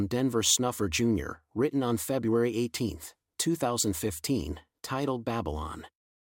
Denver Snuffer Jr., written on February 18, 2015, titled Babylon.